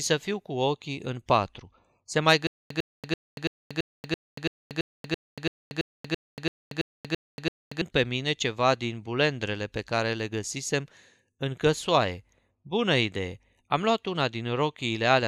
să fiu cu ochii în patru. Se mai pe mine ceva din bulendrele pe care le găsisem în căsoaie, Bună idee! Am luat una din rochiile alea